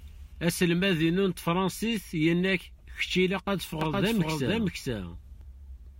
Aselmad-iw n tefransist yenna-k: Kečč ilaq ad d-teffɣeḍ d ameksa.